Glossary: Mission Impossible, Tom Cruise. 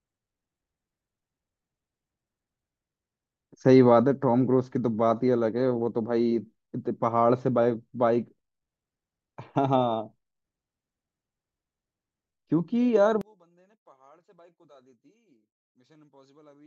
सही बात है टॉम क्रूज की तो बात ही अलग है वो तो भाई इतने पहाड़ से बाइक बाइक हाँ हाँ, क्योंकि यार वो बंदे ने पहाड़ से बाइक कुदा दी थी मिशन इम्पॉसिबल अभी